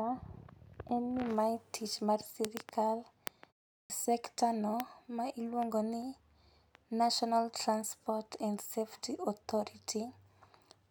en ni mae tich mar sirikal sector no miluongo ni National Transport and Safety Authority